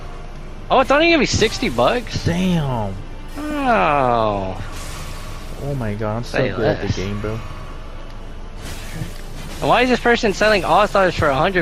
Oh, it's only gonna be 60 bucks? Damn. Oh. Oh my god, I'm so Say good less. at the game, bro. Why is this person selling All-Stars for 140